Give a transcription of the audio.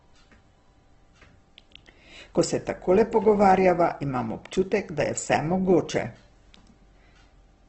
Ko se takole pogovarjava, imam občutek, da je vse mogoče.